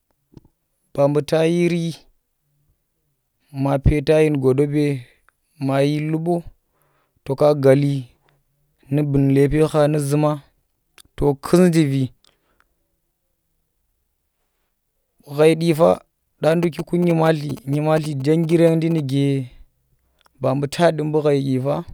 ba buu ta yiri ma peeta dyin ggodobe ma yir lubo to ka gatli nu bung lebe kha nu zuma to kus njivi ghai dyipa dya nduki nyimatli njengerendi nuke ba mbu ta ndi mbu ghai dyipa